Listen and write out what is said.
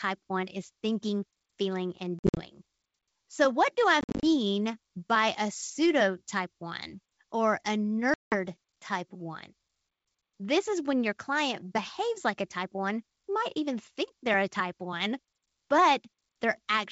type 1 is thinking, feeling and doing. So, what do I mean by a pseudo type one or a nurtured type one? This is when your client behaves like a type one, might even think they're a type one, but they're actually